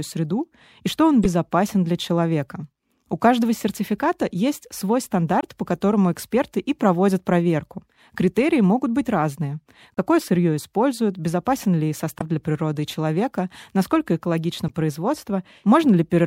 среду и что он безопасен для человека. У каждого сертификата есть свой стандарт, по которому эксперты и проводят проверку. Критерии могут быть разные. Какое сырье используют, безопасен ли состав для природы и человека, насколько экологично производство, можно ли